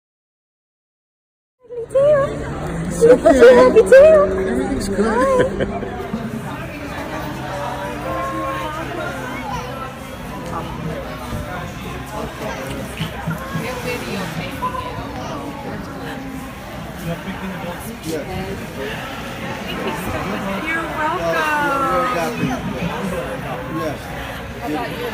Super happy too. Everything's good. You're